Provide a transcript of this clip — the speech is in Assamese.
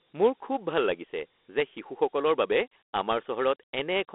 মোৰ খুব ভাল লাগিছে যে শিশুসকলৰ বাবে আমাৰ চহৰত এনে